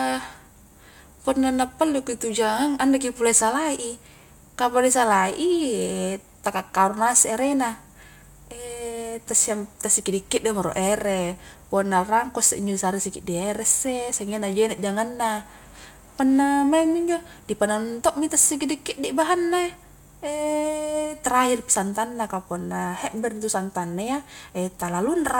punna nappalluki intu jangang andeki pole salai i, kah punna disalai i, takakkaru ngase i erena, ta sikidi-kidimo ro ere, punna rangko isse injo disare sikiddi eresse, saggengna jene jangangna, punna maingmi injo dipanaung to mi ta sikidi-kiddi bahanna terakhirpi santanna kah punna heberei intu santanna iya tala lunrai.